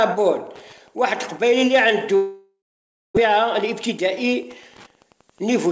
عبود واحد قبيلي اللي عنده رابعة الابتدائي نيفو